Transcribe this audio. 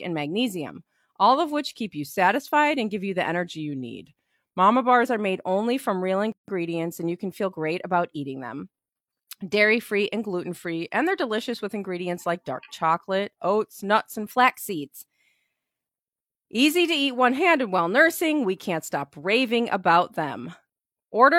and magnesium, all of which keep you satisfied and give you the energy you need. Mama Bars are made only from real ingredients, and you can feel great about eating them dairy free and gluten free, and they're delicious with ingredients like dark chocolate, oats, nuts, and flax seeds. Easy to eat one handed while nursing, we can't stop raving about them. Order